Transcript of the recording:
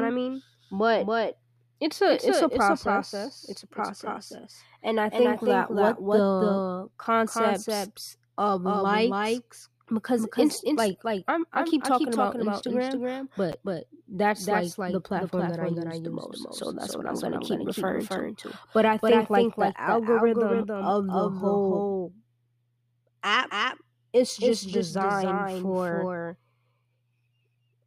I mean? But it's a it's a process. It's a process. And I think that what the concepts of likes because it's like I'm I keep talking about Instagram, but that's like the platform that I use the most. So that's what I'm going to keep referring to. But I think like the algorithm of the whole app it's just designed for